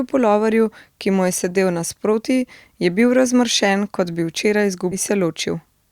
v puloverju, ki mu je sedel nasproti, je bil razmršen, kot bi včeraj izgubil ali se ločil.